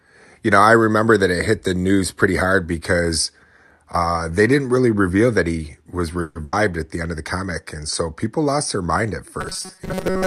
You know, I remember that it hit the news pretty hard because uh, they didn't really reveal that he was revived at the end of the comic. And so people lost their mind at first. You know, they're